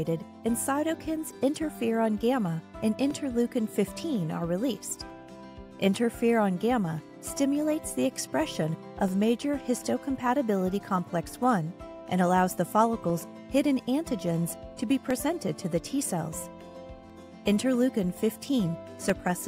and cytokines interferon gamma and interleukin 15 are released. Interferon gamma stimulates the expression of major histocompatibility complex 1 and allows the follicle's hidden antigens to be presented to the T cells. Interleukin 15 suppresses